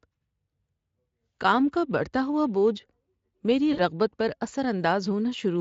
کام کا بڑھتا ہوا بوجھ میری رغبت پر اثر انداز ہونا شروع